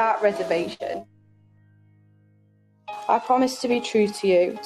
without reservation. I promise to be true to you,